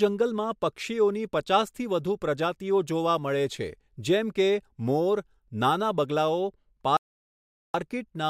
જંગલમાં પક્ષીઓની પચાસથી વધુ પ્રજાતિઓ જોવા મળે છે જેમ કે મોર, નાના બગલાઓ, પારકીટ